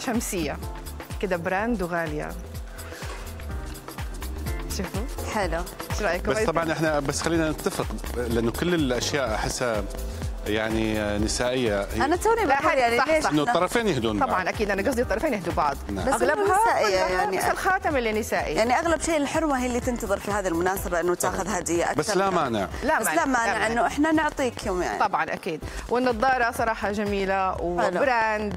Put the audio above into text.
شمسية كده براند وغالية شوفوا حلو ايش رايكم بس طبعا احنا بس خلينا نتفق لانه كل الاشياء احسها يعني نسائيه انا توني بقول يعني ليش انه الطرفين يهدون طبعا بعض. اكيد انا قصدي الطرفين يهدوا بعض نعم. بس اغلبها يعني مثل الخاتم اللي نسائي يعني اغلب شيء الحرمه هي اللي تنتظر في هذه المناسبه انه تاخذ هديه اكثر بس لا مانع لا بس لا مانع انه احنا نعطيكم يعني طبعا اكيد والنظاره صراحه جميله وبراند